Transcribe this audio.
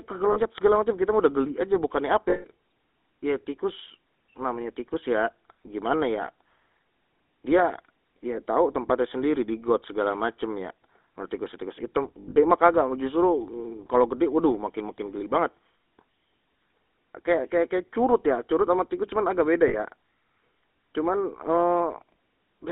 kagak loncat segala macem kita mah udah geli aje bukannya ape ya tikus namanya tikus ya gimana ya, dia ye tahu tempatnye sendiri di got segala macem ya, mana tikusnya tikus item gede mah kagak, justru kalau gede waduh makin makin geli banget kayak kayak curut ya, curut ama tikus cuman agak beda ya, cuman